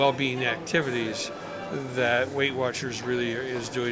well-being activities that Weight Watchers really is doing it